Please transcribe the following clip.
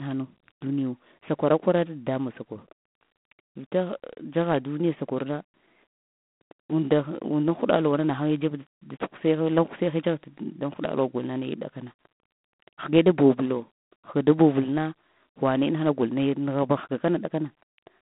inahana dunyo sakwarakwara damuwa sakoro vita dzagha duniya sakur na undan hɗaluwa nana na ghange dzhe dan kusheghe lan kushegle dzagha dan hɗa luwa gol na naye kɗakana həgə da boblo haga da bobalana wane inahana gol naye naghah həga bakana ɗa kana